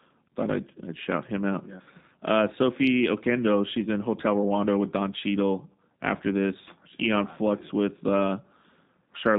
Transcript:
thought I'd, I'd shout him out. Yeah. Uh, Sophie Okonedo, she's in Hotel Rwanda with Don Cheadle. After this, oh, she's Aeon Flux with uh, Charlize